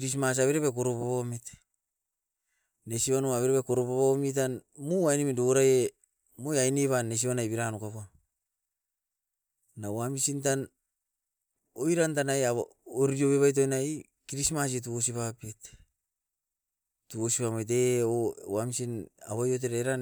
christmas avere pa koropo wamit. Nesiban noa avere bekoropou wamit tan mu ainemin dokoraie, mui aineban nesiban ne biran nokaukou, na wamsin tan oiran tanai a orio ebait e naii christmas i tugosi baiopet. Tugosi bamaite o wamsin awa oito eran